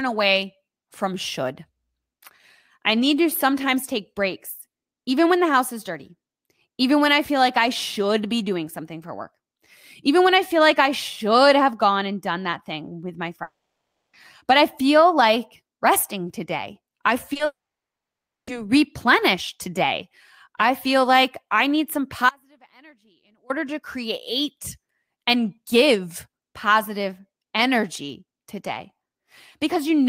away from should. I need to sometimes take breaks, even when the house is dirty, even when I feel like I should be doing something for work even when I feel like I should have gone and done that thing with my But I feel like resting today. I feel to replenish today. I feel like I need some positive order to create and give positive energy today. Because you